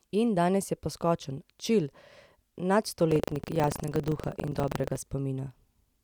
In danes je poskočen, čil nadstoletnik jasnega duha in dobrega spomina!